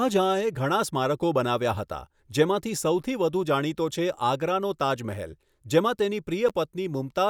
જહાંએ ઘણા સ્મારકો બનાવ્યા હતા, જેમાંથી સૌથી વધુ જાણીતો છે આગ્રાનો તાજ મહેલ, જેમાં તેની પ્રિય પત્ની મુમતાઝ